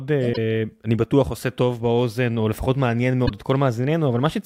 אה, כן. אני בטוח עושה טוב באוזן, או לפחות מעניין מאוד את כל מאזיננו, אבל מה